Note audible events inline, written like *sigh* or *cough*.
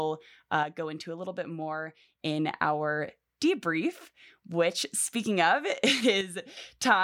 will uh, go into a little bit more in our debrief, which, speaking of, *laughs* is time